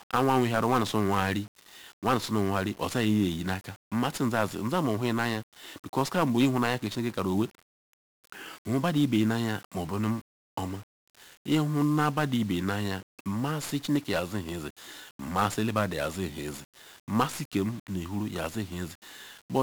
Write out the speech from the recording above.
anwa wenhiaruanwa nu sunu ri wan sunu ri oza nye yena aka nmasi zazi zanu huyi anya because ka bu ihuna anya ke chineke karu owee hubaduibe nu anya mia bule oma ihuna badu ibe anya nmasi chineke yazi hezi nmasi elebadu yazi hezi nmasi kem nuihuru yazi hezi but